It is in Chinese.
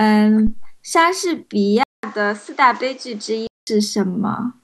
嗯，莎士比亚的四大悲剧之一是什么？